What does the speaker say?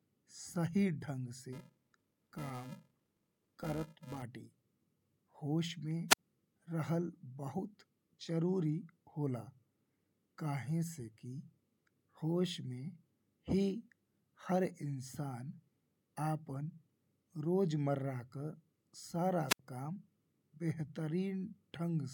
सही ढंग से काम करत बाड़ी। होश में रहल बहुत जरूरी होला। काहें से कि होश में ही हर इंसान आपन रोजमर्रा का सारा काम बेहतर ढंग